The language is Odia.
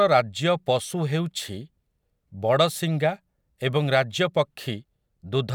ରାଜ୍ୟ ପଶୁ ହେଉଛି ବଡ଼ଶିଙ୍ଗା ଏବଂ ରାଜ୍ୟ ପକ୍ଷୀ